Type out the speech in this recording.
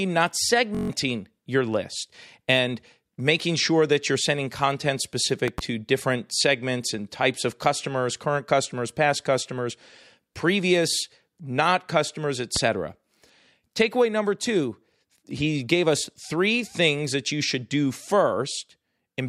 not segmenting your list. And making sure that you're sending content specific to different segments and types of customers, current customers, past customers, previous not customers, etc. Takeaway number 2, he gave us 3 things that you should do first in